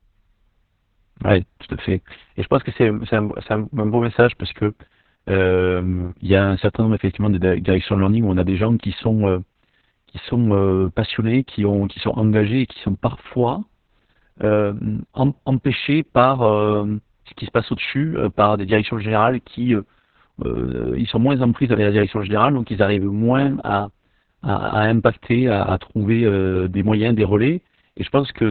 Oui, tout à fait. Et je pense que c'est un, un, beau message parce que il y a un certain nombre effectivement de de learning où on a des gens qui sont, qui sont passionnés, qui, ont, qui sont engagés et qui sont parfois empêchés par ce qui se passe au-dessus, par des directions générales qui euh, ils sont moins en prise avec la direction générale, donc ils arrivent moins à, à, impacter, à, trouver euh, des moyens, des relais. Et je pense que